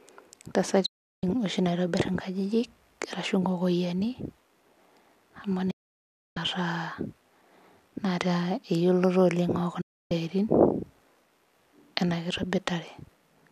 ntasati oshi naitobir nkajijik ashu nkokoyiani amu naata eyioloto oleng okuna siatin enakitobirata